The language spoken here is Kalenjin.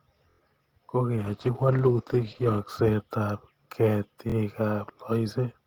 Kokeyochi walutiik yokseetab ketiikab loiseet.